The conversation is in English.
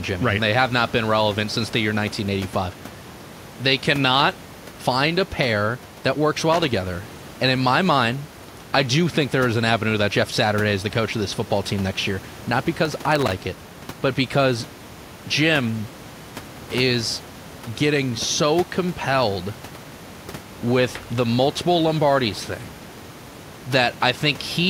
Jimmy. Right. And they have not been relevant since the year 1985. They cannot find a pair that works well together. And in my mind, I do think there is an avenue that Jeff Saturday is the coach of this football team next year. Not because I like it, but because Jim is getting so compelled with the multiple Lombardis thing that I think he